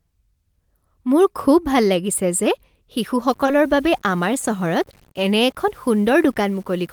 মোৰ খুব ভাল লাগিছে যে শিশুসকলৰ বাবে আমাৰ চহৰত এনে এখন সুন্দৰ দোকান মুকলি কৰা